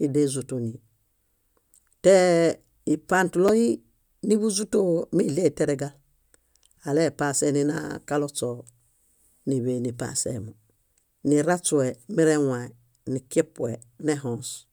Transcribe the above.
íi dóezutonihe. Tee ipãtolõhi níḃuzutoo milie itereġa. Aleepase ninaġalośoo níḃe nipaseemo. Niraśue merewãe, nikepue nehũus